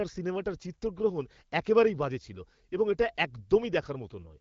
সিনেমাটার চিত্রগ্রহণ একেবারেই বাজে ছিল এবং এটা একদমই দেখার মতো নয়।